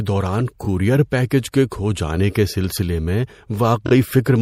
دوران courier package کے کھو جانے کے سلسلے میں واقعی فکرمند